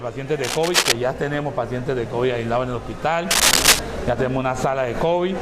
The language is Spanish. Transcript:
pacientes de COVID, que ya tenemos pacientes de COVID aislados en el hospital, ya tenemos una sala de COVID,